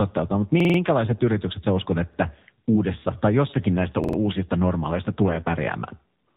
osoittautua. Mutta minkälaiset yritykset sä uskot, että uudessa tai jossakin näistä uusista normaaleista tulee pärjäämään?